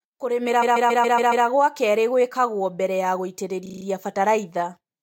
Kũrĩmĩra gwa kerĩ gwekagwo mbere ya gũitĩrĩria batalaiza.